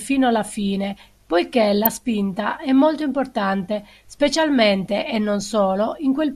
fino alla fine, poiché la spinta è molto importante specialmente (e non solo) in quel